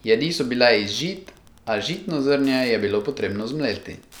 Jedi so bile iz žit, a žitno zrnje je bilo potrebno zmleti.